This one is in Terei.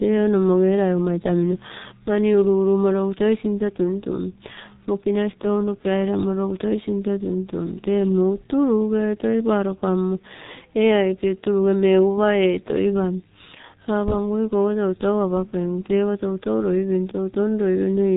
Tago nomoge ee laiga itamino mani uru-uru morogu toi tuntum tee mokinasi tounoke airamorogu sinto tuntum tee muu turuge toi parokammo roi tee ee aikemegupa ee toipam apangu teso toutou apake tego toutou loipem toutou loipemmo